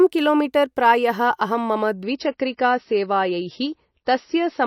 kilometre प्रायः अहं मम द्विचक्रिका सेवायैः तस्य